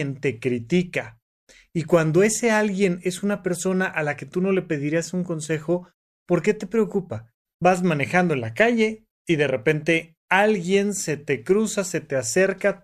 te critica y cuando ese alguien es una persona a la que tú no le pedirías un consejo, ¿por qué te preocupa? Vas manejando en la calle y de repente alguien se te cruza, se te acerca,